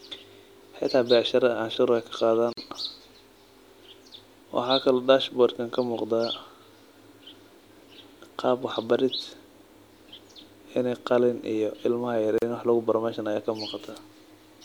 xita bacsharada canshurta wey kaqadan waxa kalo dashboard kamuqda qab wax barid inii qalin oo ilmaha yaryar wax lugubaro aya kamuqata.